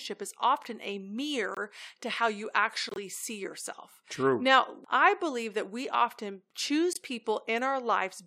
is often a mirror to how you actually see yourself. True. Now, I believe that we often choose people in our lives